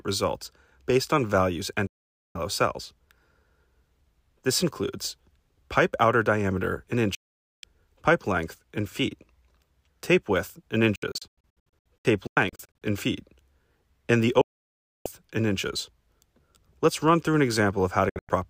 results based on values entered yellow cells. This includes pipe outer diameter in inches, pipe length in feet, tape width in inches, tape length in feet, and the width in inches. Let's run through an example of how to get a proper